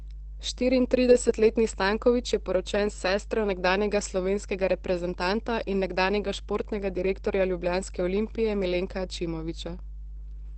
Štiriintridesetletni Stanković je poročen s sestro nekdanjega slovenskega reprezentanta in nekdanjega športnega direktorja ljubljanske Olimpije Milenka Ačimovića.